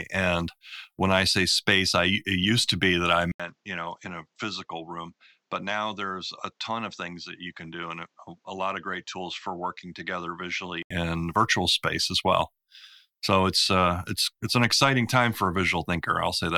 And when I say space, I it used to be that I meant you know in a physical room, but now there's a ton of things that you can do and a, a lot of great tools for working together visually in virtual space as well. So it's uh, it's it's an exciting time for a visual thinker. I'll say